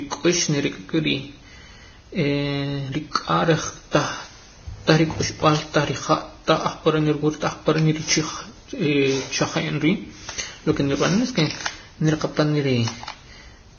rik'ux nirik'a ri eh rik'aa reh tah tah rik'uxb'aal tah rihaa' tah ahpare' ririwura tah ahpare' richaj eh richa'jeem riib' lo ke rib'an es ke niriqapam niri